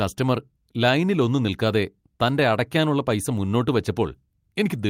customer ലൈനിലൊന്നും നിൽക്കാതെ തന്റെ അടയ്ക്കാനുള്ള പൈസ മുന്നോട്ട് വച്ചപ്പോൾ എനിക്ക്